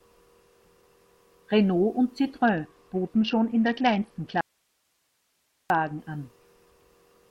Renault und Citroën boten schon in der kleinsten Klasse Wagen an.